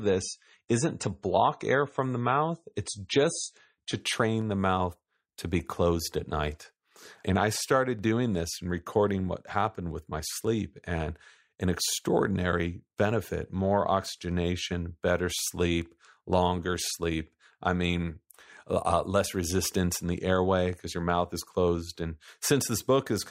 this isn't to block air from the mouth, it's just to train the mouth to be closed at night. And I started doing this and recording what happened with my sleep and an extraordinary benefit more oxygenation, better sleep, longer sleep. I mean, uh, less resistance in the airway because your mouth is closed. And since this book has